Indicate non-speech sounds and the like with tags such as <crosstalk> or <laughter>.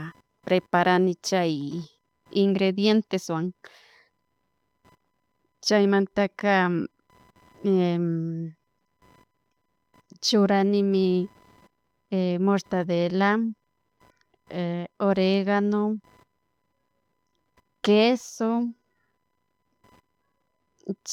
preparani chay ingredienteswan chaymantaka <hesitation> churanimi mortadela, <hesitation> oregano, queso,